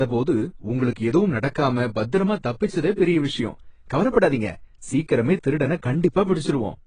போது உங்களுக்கு எதுவும் நடக்காம பத்திரமா தப்பிச்சதே பெரிய விஷயம். கவலபடாதீங்க, சீக்கரமே திருடன கண்டிப்பா பிடிச்சிருவோம்.